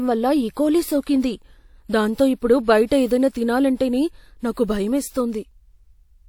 వల్ల ఇకోలీ సోకింది. దాంతో ఇప్పుడు బయట ఏదైనా తినాలంటేనే నాకు భయమేస్తుంది.